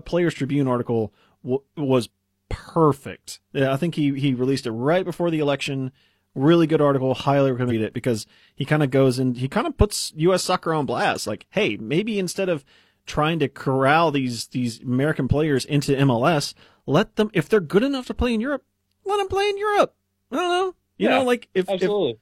Players Tribune article w- was perfect. Yeah, I think he he released it right before the election. Really good article. Highly recommend read it because he kind of goes and he kind of puts U.S. soccer on blast. Like, hey, maybe instead of trying to corral these these American players into MLS, let them if they're good enough to play in Europe, let him play in Europe. I don't know. You yeah, know, like if, if you